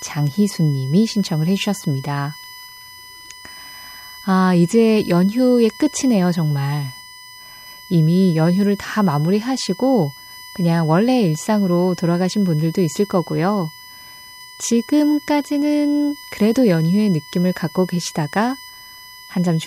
장희순 님이 신청을 해주셨습니다. 아, 이제 연휴의 끝이네요, 정말. 이미 연휴를 다 마무리하시고 그냥 원래 일상으로 돌아가신 분들도 있을 거고요. 지금까지는 그래도 연휴의 느낌을 갖고 계시다가 한 잠